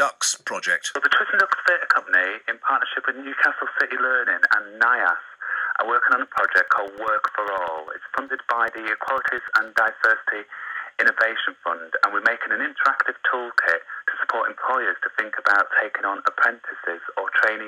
Ducks project. Well, the Twisting Ducks Theatre Company, in partnership with Newcastle City Learning and NIAS, are working on a project called Work for All. It's funded by the Equalities and Diversity Innovation Fund, and we're making an interactive toolkit to support employers to think about taking on apprentices or